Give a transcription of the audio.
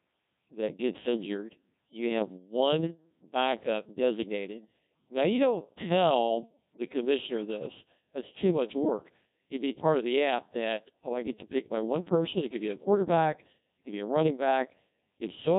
that gets injured, you have one backup designated. Now, you don't tell the commissioner this. That's too much work. It'd be part of the app that, oh, I get to pick my one person. It could be a quarterback, it could be a running back. If so